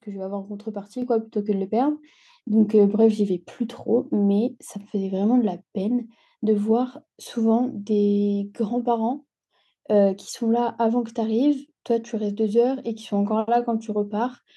que je vais avoir en contrepartie, quoi, plutôt que de le perdre. Donc, euh, bref, j'y vais plus trop, mais ça me faisait vraiment de la peine de voir souvent des grands-parents euh, qui sont là avant que tu arrives, toi tu restes deux heures et qui sont encore là quand tu repars